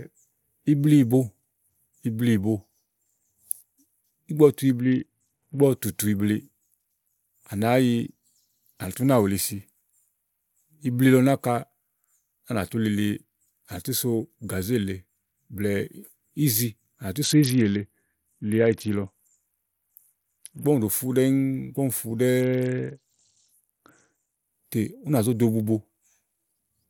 ibliìbo, ìbliìbo, ígbɔ ɔwɔ tu ibli, ígbɔ ɔwɔ tùtù ibli, à nàá yi à nà tú máàwù yili si ibli lɔ náka úni à ná tú yìlili à nà tú so gàzé lèe blɛ̀ɛ ízi, à nà tú so ízì èle li áyiti lɔ ígbɔ úni ɖòo fú ɖɛ́ŋúú, ígbɔ úni fu ɖɛ́ɛ́ tè ú nà zó do bubo